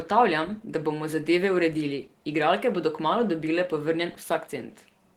zagotavljam, da bomo zadeve uredili, igralke bodo kmalu dobile povrnjen vsak cent.